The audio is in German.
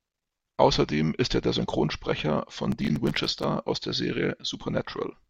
Außerdem ist er der Synchronsprecher von Dean Winchester aus der Serie "Supernatural".